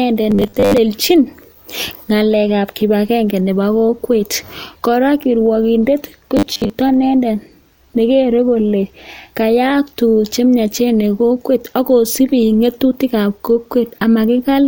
inendet, ne teleljin ng'alekab kibagenge nebo kokwet. Kora kirwagindet ko chito inendet ne kere kole kayaak tuguk che miachen en kokwet ak kosib biik ng'atutik ab kokwet. Amatkekalge